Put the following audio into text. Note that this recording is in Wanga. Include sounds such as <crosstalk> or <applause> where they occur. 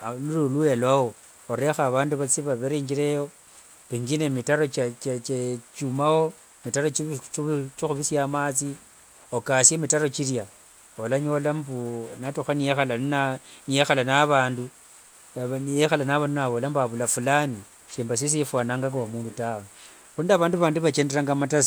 ruli luya lwao orekho avandu vathie vavere injira eyo pengine mitaro <hesitation> chumao mitaro chokhuvisia amathi, okasie mitaro kiria, olanyola mbu natukha niekhala ninawe, niekhala navandu navola mbu avula fulani shimba siesi fwananga ngo mundu tawe khuri nende avandu vandi vachenderanga matasi,